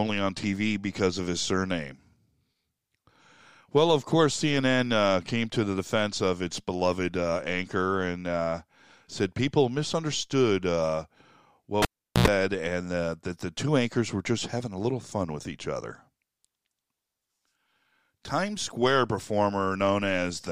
only on TV because of his surname. Well, of course, CNN uh, came to the defense of its beloved uh, anchor and uh, said people misunderstood uh, what said and that the two anchors were just having a little fun with each other. Times Square performer known as the